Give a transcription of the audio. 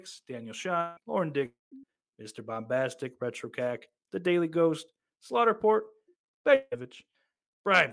Daniel Shaw, Lauren Dick, Mr. Bombastic, Retrocac, The Daily Ghost, Slaughterport, Benjevich, Brian